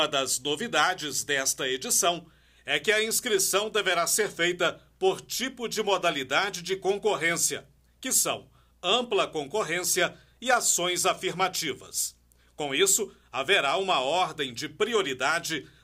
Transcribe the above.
das novidades desta edição é que a inscrição deverá ser feita por tipo de modalidade de concorrência, que são ampla concorrência, e ações afirmativas. Com isso, haverá uma ordem de prioridade